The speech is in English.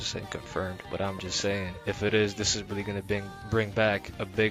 confirmed, but I'm just saying, if it is, this is really going to bring, bring back a big